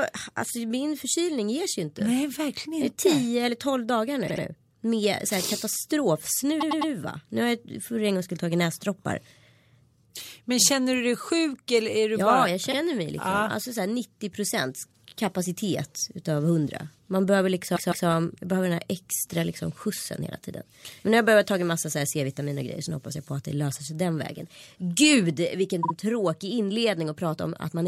alltså, min förkylning ger sig ju inte. Nej, verkligen inte. Det är 10 eller 12 dagar nu med så här, katastrofsnuva. Nu har jag för en gång skulle tagit näsdroppar. Men känner du dig sjuk eller är du ja, bara? Ja, jag känner mig liksom. Ja. Alltså så här 90 procent kapacitet utav 100. Man behöver liksom, jag behöver den här extra liksom skjutsen hela tiden. Men nu har jag börjat ta en massa C-vitamin och grejer så nu hoppas jag på att det löser sig den vägen. Gud vilken tråkig inledning att prata om att man